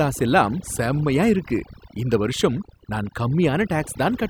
Loss எல்லாம் செம்மயா இருக்கு! இந்த வருஷம் நான் கம்மியான டாக்ஸ் தான் கட்ட